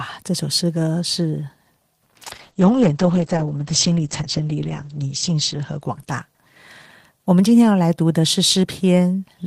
这首诗歌是永远都会在我们的心里产生力量，你信实和广大。我们今天要来读的是诗篇